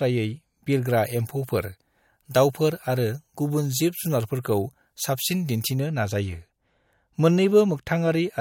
बिरग्रा एमफौफोर, दाउफोर आरो गुबुन जिब जुनारफोरखौ साबसिन दिन्थिनो नाजायो, मोन्नैबो मोक्थांआरि